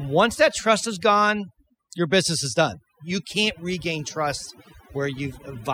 once that trust is gone, your business is done. You can't regain trust where you've